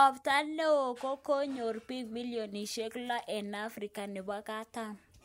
Ropta neo kokonyor pik millionishek lo en afrika nepo katam